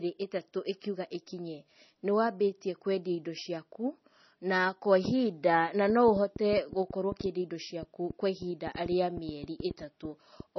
ĩtatũ ĩkiuga ĩkinye, nĩ wambĩtie kwendia indo ciaku na kwa ihinda na no ũhote gũkorwo ũkĩendia indo ciaku kwa ihinda rĩa mĩeri ĩtatũ,